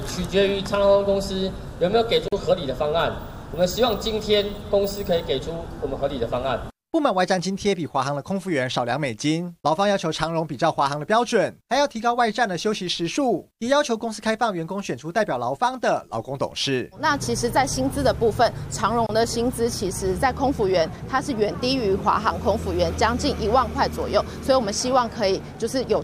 取决于长龙公司有没有给出合理的方案。我们希望今天公司可以给出我们合理的方案。不满外站津贴比华航的空服员少两美金，劳方要求长荣比照华航的标准，还要提高外站的休息时数，也要求公司开放员工选出代表劳方的劳工董事。那其实，在薪资的部分，长荣的薪资其实在空服员，它是远低于华航空服员将近一万块左右，所以我们希望可以就是有